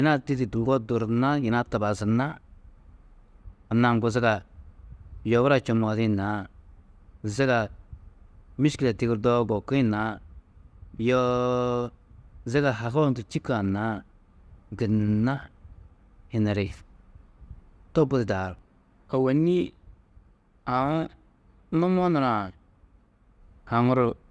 yina didi ŋgo durruná, yina tubazunná, anna-ã ŋgo zuga yobura čumohidĩ naa, zuga miškile tigirdoo gokiĩ naa yoo zuga hago hundu čîkã naa, gunna hiniri. To budi daaru, ôwonni aũ numo nuraã haŋuru